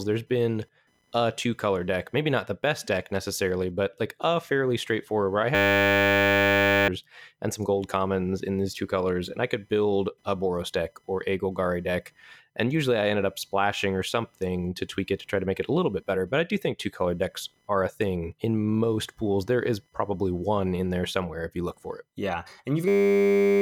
there's been a two color deck. Maybe not the best deck necessarily, but like a fairly straightforward where I have colors and some gold commons in these two colors, and I could build a Boros deck or a Golgari deck and usually I ended up splashing or something to tweak it to try to make it a little bit better. But I do think two color decks are a thing in most pools. There is probably one in there somewhere if you look for it. Yeah. And you've